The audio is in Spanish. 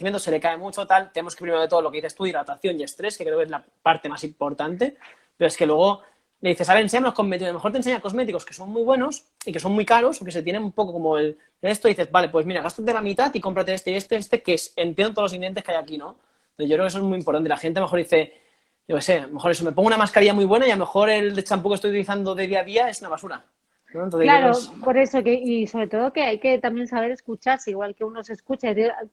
crecimiento, se le cae mucho, tal. Tenemos que primero de todo lo que dices tú, hidratación y estrés, que creo que es la parte más importante. Pero es que luego le dices, a ver, cosméticos. A lo mejor te enseña cosméticos que son muy buenos y que son muy caros, o que se tienen un poco como el esto, y dices, vale, pues mira, gástate la mitad y cómprate este y este, este, que es, entiendo todos los ingredientes que hay aquí, ¿no? Entonces, yo creo que eso es muy importante. La gente mejor dice, yo qué sé, mejor eso, me pongo una mascarilla muy buena y a lo mejor el champú que estoy utilizando de día a día es una basura. claro, por eso que, y sobre todo que hay que también saber escucharse, igual que uno se escucha,